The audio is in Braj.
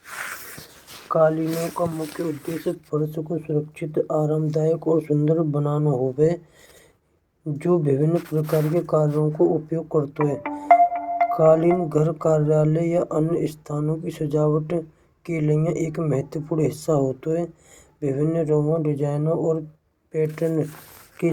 कालीनों का मुख्य उद्देश्य फर्श को सुरक्षित आरामदायक और सुंदर बनानो होवे हय। जो विभिन्न प्रकार के कार्यो का उपयोग करतो है। कालीन घर कार्यालय या अन्य स्थान की सजावट के लिए एक महत्वपूर्ण हिस्सा होतों हय। डिज़ाइनर डिज़ाइनर के